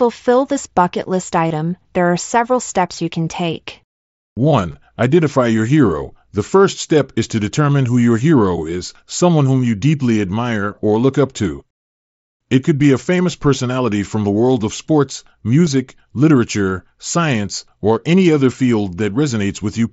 fulfill this bucket list item, there are several steps you can take. 1. Identify your hero, the first step is to determine who your hero is, someone whom you deeply admire or look up to. It could be a famous personality from the world of sports, music, literature, science, or any other field that resonates with you